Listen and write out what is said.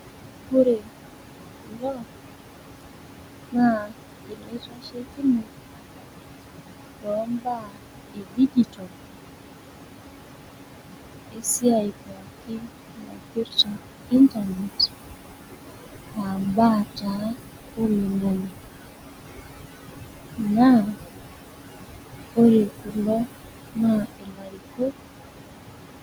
Ore kulo naa ilaitasheikinok loo imbaa e digitol esuiai pooki naipirta internet aa mbaa taa oloing'ang'e. Naa ore kulo naa ilarikok